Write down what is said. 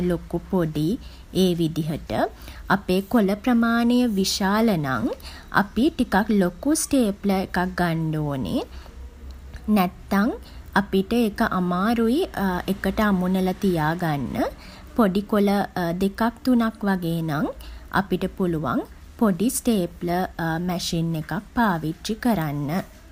ලොකු පොඩි ඒ විදිහට. අපේ කොළ ප්‍රමාණය විශාල නම්, අපි ටිකක් ලොකු ස්ටේප්ලර් එකක් ගන්න ඕනේ. නැත්තං අපිට ඒක අමාරුයි එකට අමුණලා තියාගන්න. පොඩි කොළ දෙකක් තුනක් වගේ නම්, අපිට පුළුවන් පොඩි ස්ටේප්ලර් මැෂින් එකක් පාවිච්චි කරන්න.